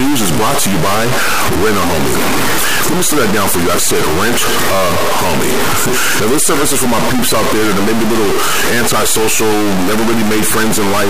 Shoes is brought to you by Rent a Homie. Let me slow that down for you. I said rent a homie. now, this service is for my peeps out there that are maybe a little antisocial, never really made friends in life,